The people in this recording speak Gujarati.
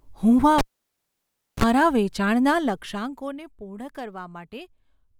હું આ મારા વેચાણના લક્ષ્યાંકોને પૂર્ણ કરવા માટે